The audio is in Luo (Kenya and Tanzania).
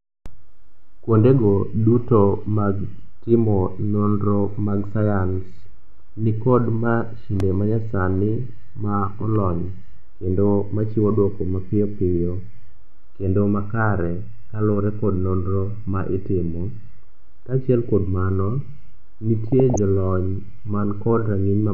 Kuondego duto mag timo nonro mag science nikod mashinde manyasani ma olony kendo machiwo duoko mapiyopiyo kendo makare kaluwore kod nonro ma itimo. Kaachiel kod mano, nitie jolony mankod rang'iny